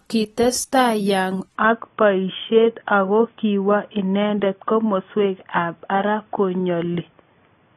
kites tai Young ak poishet, ako kiwa inendet komaswekap parak konyillo